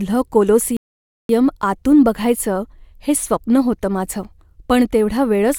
Colosseum आतून बघायचं हे स्वप्न होतं माझं, पण तेवढा वेळच